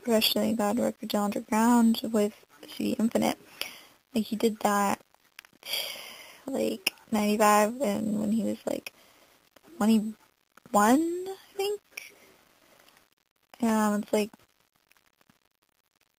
Rationally Bad record Underground with CD Infinite. Like he did that like 95 and when he was like 21 I think. Um, it's like